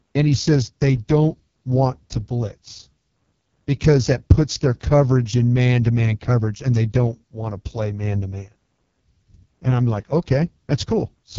And he says they don't want to blitz because that puts their coverage in man to man coverage and they don't want to play man to man. And I'm like, okay, that's cool. So,